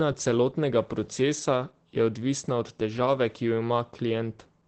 celotnega procesa je odvisna od težave, ki jo ima klient.